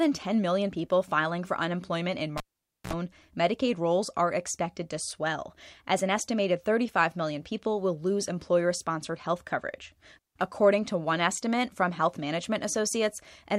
than 10 million people filing for unemployment in alone, Medicaid rolls are expected to swell, as an estimated 35 million people will lose employer sponsored health coverage. According to one estimate from Health Management Associates, an